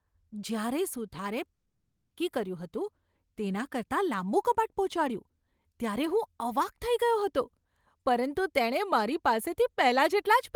જ્યારે સુથારે નક્કી કર્યું હતું તેના કરતાં લાંબું કબાટ પહોંચાડ્યું ત્યારે હું અવાક થઈ ગયો હતો, પરંતુ તેણે મારી પાસેથી પહેલાં જેટલા જ